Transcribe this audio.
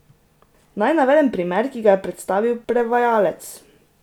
Naj navedem primer, ki ga je predstavil prevajalec.